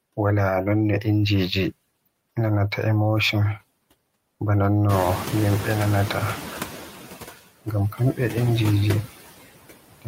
Wala non no injiji nanaata emotion ba nonno yimbe nanaata. Ngam kambe injije de